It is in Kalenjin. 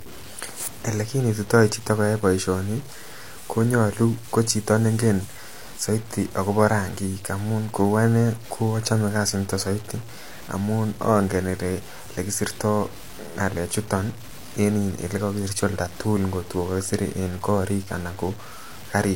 Ele kinetito chito koyai boishoni konyolu ko chito nengen soiti akobo rankik amun kou ane ko ochome kasit niton soiti amun onge olekisirto ngalek chuton nii en olekokisirchin olda tukul kotko kokisire en korik anan ko